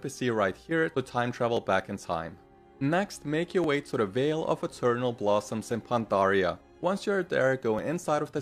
NPC right here to time travel back in time. Next, make your way to the Vale of Eternal Blossoms in Pandaria. Once you're there, go inside of the